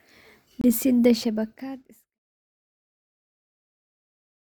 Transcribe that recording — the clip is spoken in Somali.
Dhisida shabakad iskaashi ayaa muhiim u ah horumarka.